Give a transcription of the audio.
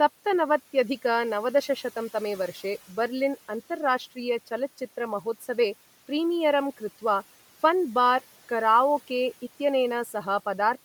सप्तनवत्यधिक नवदशशतं तमे वर्षे बर्लिन अन्तर्राष्ट्रीयचलच्चित्रमहोत्सवे प्रीमियरं कृत्वा फन् बार कराओके इत्यनेन सह पदार्पणं